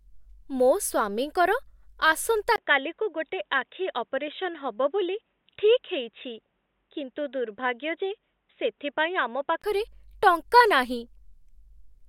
ମୋ' ସ୍ୱାମୀଙ୍କର ଆସନ୍ତାକାଲିକୁ ଗୋଟେ ଆଖି ଅପରେସନ୍ ହବ ବୋଲି ଠିକ୍ ହେଇଛି, କିନ୍ତୁ ଦୁର୍ଭାଗ୍ୟ ଯେ ସେଥିପାଇଁ ଆମ ପାଖରେ ଟଙ୍କା ନାହିଁ।